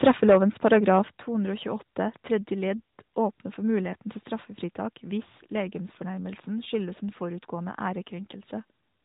Straffelovens paragraf 228, 3.ledd åpner for muligheten til straffefritak hvis legemsfornærmelsen skyldes en forutgående ærekrenkelse.